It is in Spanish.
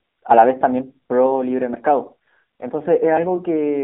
a la vez también pro-libre mercado. Entonces es algo que